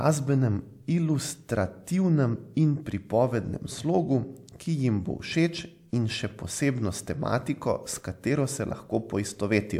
glasbenem, ilustrativnem in pripovednem slogu, ki jim bo všeč, in še posebno s tematiko, s katero se lahko poistovetijo.